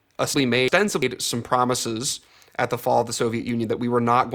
ostensibly made some promises at the fall of the Soviet Union that we were not